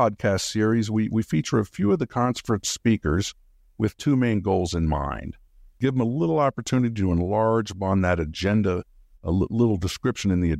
podcast series, we, we feature a few of the conference speakers with two main goals in mind. Give them a little opportunity to enlarge upon that agenda, a l- little description in the